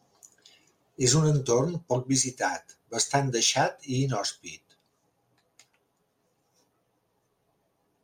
És un entorn poc visitat, bastant deixat i inhòspit.